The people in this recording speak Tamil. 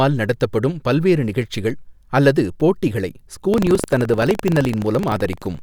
மால் நடத்தப்படும் பல்வேறு நிகழ்ச்சிகள் அல்லது போட்டிகளை ஸ்கூநியூஸ் தனது வலைப்பின்னலின் மூலம் ஆதரிக்கும்.